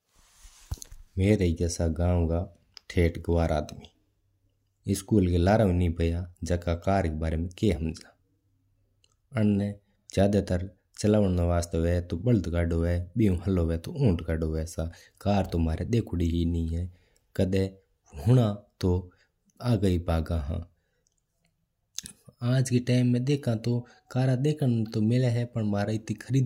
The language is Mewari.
मेरा ही जैसा गांव का गवार आदमी स्कूल का लारा ऊ कौन बया। जका कार का बारा में कय्य हमजा आन न चलावण वास्ता हुंवा जू बन्द गाड़ी हुंवा है। मना आता तू उत्त गाडो हुंवा है सा। कार तू म्हारा देख्योफी ही कौन ही है। कन्ना होना हा तू आगे ही भग्गा हा। आज का टाइम देखा तू वर देखण मिला तू है पर मनी इत्तो